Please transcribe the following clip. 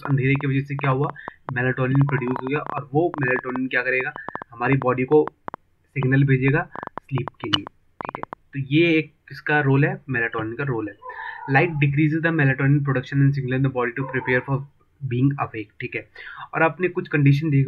अंधेरे की वजह से क्या हुआ मेलाटोनिन प्रोड्यूस हो गया और वो मेलाटोनिन क्या करेगा हमारी बॉडी को सिग्नल भेजेगा स्लीप के लिए ठीक है तो ये एक किसका रोल है मेलाटोनिन का रोल है light decrease the melatonin production and signal in the body to prepare for being awake ठीक है और आपने कुछ कंडीशन देखे